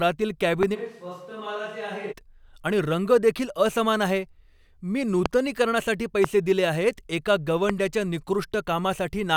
Cabinet स्वस्त मालाचे आहेत आणि रंग देखील असमान आहे. मी नूतनीकरणासाठी पैसे दिले आहेत, एका गवंड्याच्या निकृष्ट कामासाठी